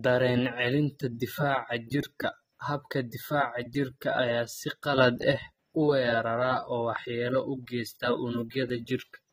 Dareen-celinta difaaca jirka, habka difaaca jirka ayaa si qalad ah u weerara oo waxyeelo u geysta unugyada jirka.